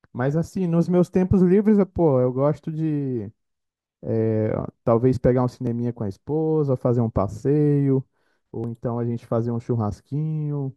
Mas assim, nos meus tempos livres, eu, pô, eu gosto de talvez pegar um cineminha com a esposa, fazer um passeio, ou então a gente fazer um churrasquinho